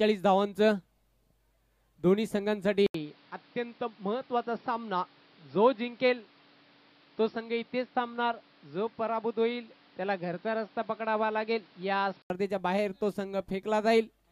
धावांचं दोन्ही संघांसाठी अत्यंत महत्वाचा सामना जो जिंकेल तो संघ इथेच थांबणार जो पराभूत होईल त्याला घरचा रस्ता पकडावा लागेल या स्पर्धेच्या बाहेर तो संघ फेकला जाईल